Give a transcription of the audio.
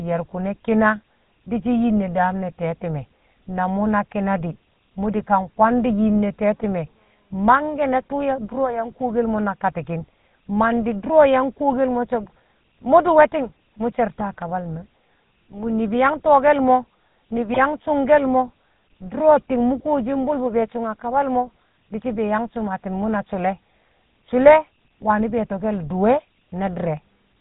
ye̱rkṵne̱ kina di̱shi̱ yin ne̱ daam ne̱ te̱ti̱me̱ na mṵ na kina di̱ mṵ di̱ kan kwandi̱ yi̱m ne̱ te̱ti̱me̱ mangle̱ na tṵṵ do̱ro̱ yang kokel mo̱ na kati̱ki̱n mandi̱ dṵro̱ yan kokel mo̱ so̱ mṵ di̱ we̱ tin mu sherta kabal me̱ ni̱bi̱ yang to̱o̱ ke̱l mo̱ yang sṵngke̱l, dṵro̱ ti̱ng mṵ koshi bṵlbṵ be̱ sṵng a kabal di̱shi̱ be̱ yang sṵngkin atti̱n mṵ na sṵle̱, su̱le̱ wani̱ be̱e̱to̱ke̱l dṵwe̱ na di̱re̱